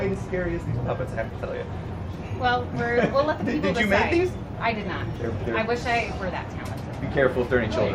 quite as scary as these puppets. I have to tell you. Well, we're, we'll let the people did, did you decide. make these? I did not. They're, they're, I wish I were that talented. Be careful if there are any children